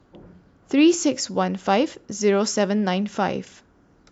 three six one five Zero seven nine five